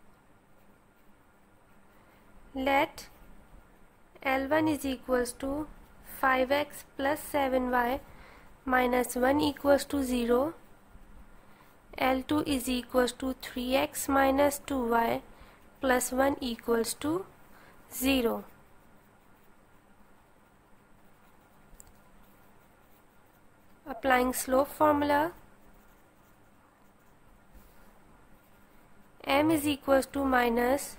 Let L1 is equals to 5x plus 7y minus 1 equals to 0. L2 is equals to 3x minus 2y plus 1 equals to 0 applying slope formula m is equals to minus